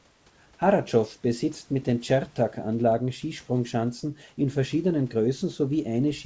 Harrachov besitzt mit den Čerťák-Anlagen Skisprungschanzen in verschiedenen Größen sowie eine